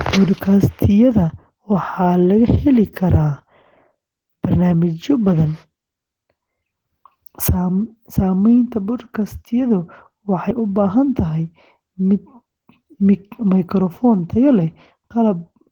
Podcastyadu waxaa laga heli karaa barnaamijyo badan. Samaynta podcastyadu waxay u baahan tahay mikrafoon tayo leh, qalab